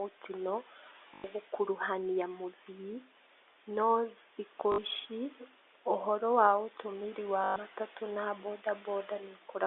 mũtino ũgũkuruhania mũthii, no thikũ ici ũhoro wa ũtũmĩri wa matatũ na bodaboda nĩũkoragwo